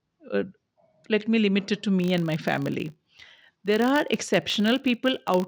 uh, let me limit it to me and my family there are exceptional people out